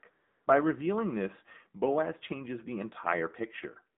By revealing this, Boaz changes the entire picture